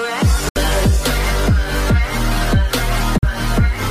ass.